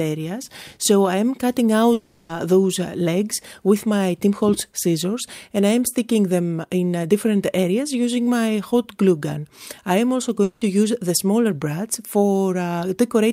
areas. So I am cutting out those legs with my Tim Holtz scissors and I am sticking them in different areas using my hot glue gun. I am also going to use the smaller brads for decorating